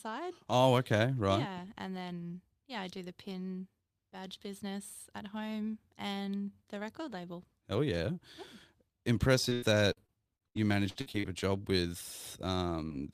side. Oh, okay, right. Yeah, and then yeah, I do the pin badge business at home and the record label. Oh yeah. yeah. Impressive that you managed to keep a job with um,